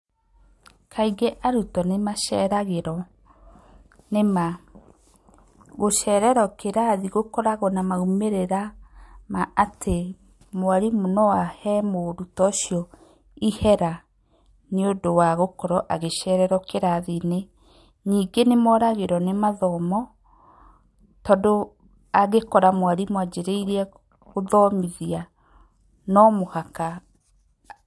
Kaingĩ arutwo nĩ maceragĩrwo. Nĩma gũcererwo kĩrathi gũkoragwo maumĩrĩra atĩ mwarimu noahe mũrutwo ũcio ihera nĩũndũ wa gũkorwo agĩcererwo kĩrathi-inĩ. Ningĩ nĩmoragĩrwo nĩ gĩthomo tondũ angĩkora mwarimũ anjĩrĩirie gũthomithia, nomũhaka